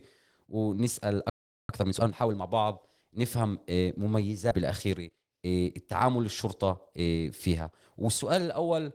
ونسال اكثر من سؤال نحاول مع بعض نفهم مميزات الاخيره التعامل الشرطه فيها والسؤال الاول